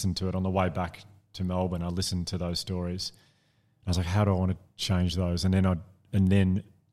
to it on the way back to Melbourne. I listened to those stories. I was like, how do I want to change those? And then I and then